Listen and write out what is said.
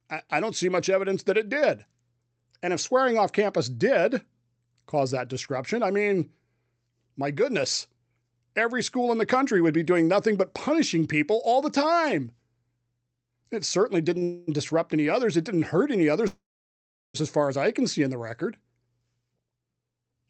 I, I don't see much evidence that it did. And if swearing off campus did cause that disruption, I mean, my goodness, every school in the country would be doing nothing but punishing people all the time. It certainly didn't disrupt any others. It didn't hurt any others, as far as I can see in the record.